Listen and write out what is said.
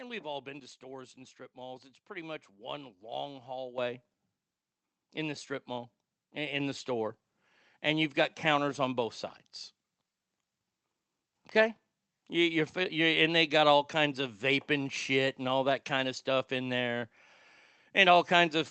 and we've all been to stores in strip malls. It's pretty much one long hallway in the strip mall, in the store, and you've got counters on both sides. Okay? You, you're, you're, and they got all kinds of vaping shit and all that kind of stuff in there, and all kinds of